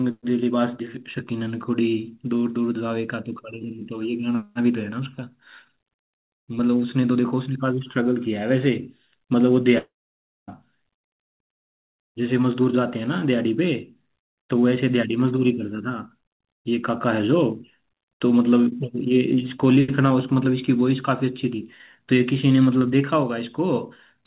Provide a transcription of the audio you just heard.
दे लिबास दी शकीनन कुड़ी दूर दूर जावे का तो काले रंग तो ये गाना भी तो है ना उसका मतलब उसने तो देखो उसने काफी स्ट्रगल किया है वैसे मतलब वो दिहाड़ी जैसे मजदूर जाते हैं ना दिहाड़ी पे तो वो ऐसे दिहाड़ी मजदूरी करता था ये काका है जो तो मतलब ये इसको लिखना उस मतलब इसकी वॉइस काफी अच्छी थी तो ये किसी ने मतलब देखा होगा इसको